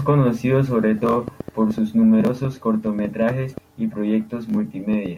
conocido sobre todo por sus numerosos cortometrajes y proyectos multimedia.